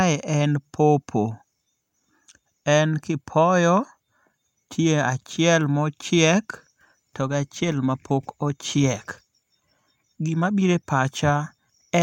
en popo, en kipoyo tie achiel mochiek, to ga achiel ma pok ochiek, to gimabiro e pacha